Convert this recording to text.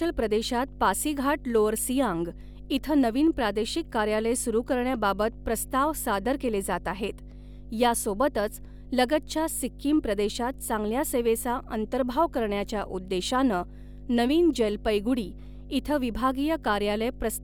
प्रदेशात पासीघाट लोअर सियांग इथं नवीन प्रादेशिक कार्यालय सुरू करण्याबाबत प्रस्ताव सादर केले जात आहेत, यासोबतच लगतच्या सिक्कीम प्रदेशात चांगल्या सेवेचा अंतर्भाव करण्याच्या उद्देशानं नवीन जलपैगुडी इथं विभागीय कार्यालय